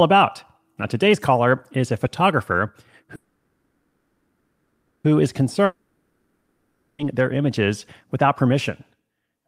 about. Now, today's caller is a photographer who is concerned their images without permission.